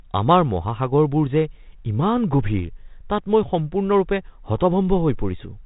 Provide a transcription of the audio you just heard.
আমাৰ মহাসাগৰবোৰ যে ইমান গভীৰ তাত মই সম্পূৰ্ণৰূপে হতভম্ব হৈ পৰিছো!